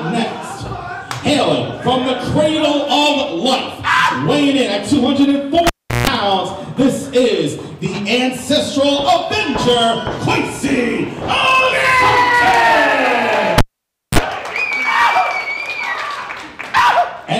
ancestral avenger, Quincy.